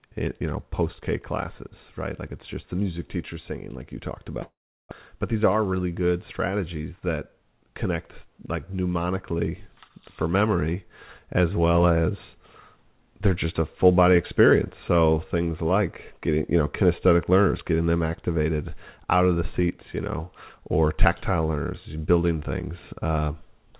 it, you know post K classes, right? Like it's just the music teacher singing, like you talked about. But these are really good strategies that connect like mnemonically for memory, as well as they're just a full body experience. So things like getting, you know, kinesthetic learners, getting them activated out of the seats, you know, or tactile learners, building things. Uh,